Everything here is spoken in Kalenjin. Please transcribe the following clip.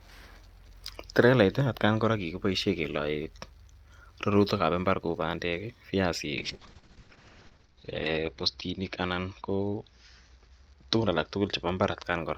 Trelait i atian kora ko kikipaishe kelae rurutik ap imbar kou pandek i, viasik i, postiniik anan ko tugun alak tugul chepo mbar atian kora.